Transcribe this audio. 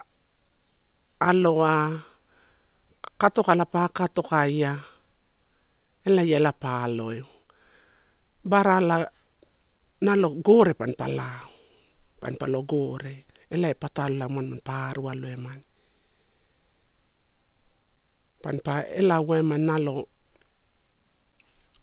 aloa, kato kala pa akatokaia, elaiaela pa loeu. Barala nalo gore pampa lao, pampa lo gore elai ia patalo elai pampa aloemani. Pampa elai uwemani nalo